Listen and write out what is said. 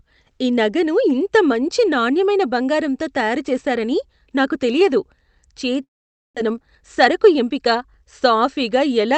ఈ నగను ఇంత మంచి నాణ్యమైన బంగారంతో తయారు చేసారని నాకు తెలియదు. చేతి పనితనం, సరకు ఎంపిక సాఫీగా ఎలా